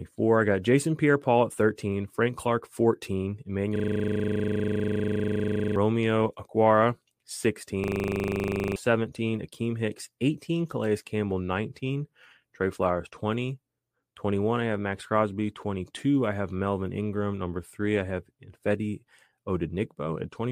24. I got Jason Pierre Paul at 13, Frank Clark 14, Emmanuel Romeo Okwara 16, 17, Akiem Hicks 18, Calais Campbell 19, Trey Flowers 20, 21 I have Maxx Crosby, 22 I have Melvin Ingram, number 3 I have Fetty Odenigbo, and